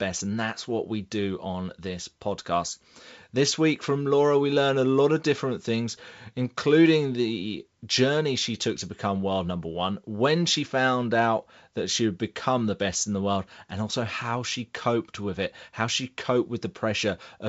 best. And that's what we do on this podcast. This week from Laura, we learn a lot of different things, including the journey she took to become world number one, when she found out that she would become the best in the world, and also how she coped with it, how she coped with the pressure